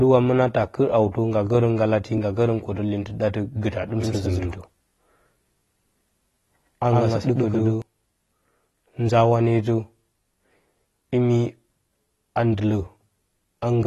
dɨwa mɨna tn kɨɨ hawtə, ngga gərən nggalati ngga gərən kotə iyenɨɨ ɗatə gə ta ɗɨm sɨzɨmitə. Haangɨn a sɨ ɗɨkədaplus nzaa wanetə imi a ndɨlə a nggət